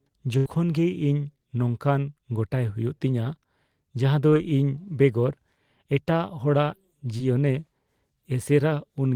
ᱡᱚᱠᱷᱚᱱ ᱜᱮ ᱤᱧ ᱱᱚᱝᱠᱟᱱ ᱜᱚᱴᱟᱭ ᱦᱩᱭᱩᱜ ᱛᱤᱧᱟ ᱡᱟᱦᱟᱸ ᱫᱚ ᱤᱧ ᱵᱮᱜᱚᱨ ᱮᱴᱟᱜ ᱦᱚᱲᱟᱜ ᱡᱤᱭᱚᱱᱮ ᱮᱥᱮᱨᱟ ᱩᱱᱜᱮ